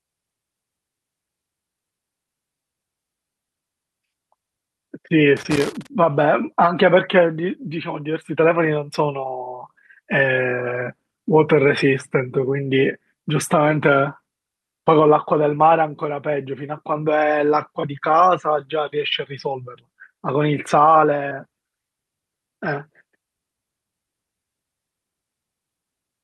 Sì, sì, vabbè, anche perché di- diciamo diversi telefoni non sono eh, water resistant, quindi giustamente poi con l'acqua del mare è ancora peggio, fino a quando è l'acqua di casa già riesce a risolverla, ma con il sale, eh.